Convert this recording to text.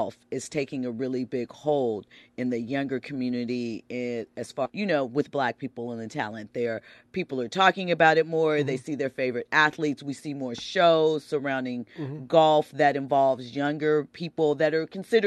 is taking a really big hold in the younger community as far you know, with black people and the talent there. People are talking about it more. Mm-hmm. They see their favorite athletes. We see more shows surrounding mm-hmm. golf that involves younger people that are considered